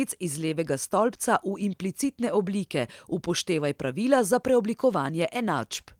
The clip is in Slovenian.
iz levega stolpca v implicitne oblike, upoštevaj pravila za preoblikovanje enačb.